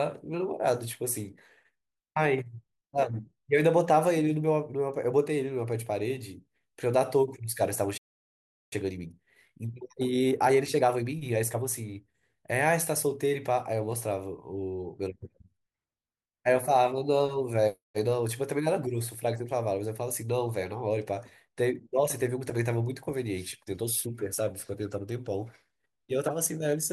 no meu namorado, tipo assim, ai, sabe? E eu ainda botava ele no meu, no meu- eu botei ele no meu pé de parede pra eu dar toco que os caras estavam chegando em mim. Então, E aí eles chegavam em mim e aí eles ficavam assim, é, ah, você tá solteiro e pá. Aí eu mostrava o meu Aí eu falava, não, velho, não. Tipo, eu também não era grosso, o Fraga sempre falava, mas eu falava assim, não, velho, não olha, pá. Teve- Nossa, e teve um que também tava muito conveniente, tentou super, sabe? Ficou tentando um tempão. E eu tava assim, velho, olha isso